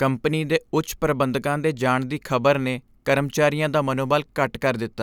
company ਦੇ ਉੱਚ ਪ੍ਰਬੰਧਕਾਂ ਦੇ ਜਾਣ ਦੀ ਖ਼ਬਰ ਨੇ ਕਰਮਚਾਰੀਆਂ ਦਾ ਮਨੋਬਲ ਘੱਟ ਕਰ ਦਿੱਤਾ